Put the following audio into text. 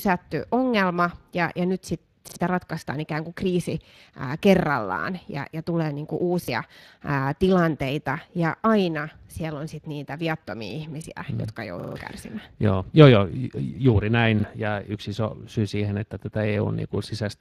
sysätty ongelma ja, ja nyt sit sitä ratkaistaan ikään kuin kriisi ää, kerrallaan ja, ja tulee niin kuin uusia ää, tilanteita ja aina siellä on sitten niitä viattomia ihmisiä, mm. jotka joutuu kärsimään. Joo, joo, joo juuri näin ja yksi iso syy siihen, että tätä EUn niin kuin sisäistä